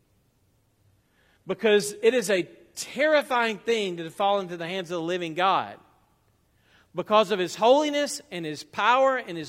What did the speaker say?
Because it is a terrifying thing to fall into the hands of the living God. Because of his holiness and his power and his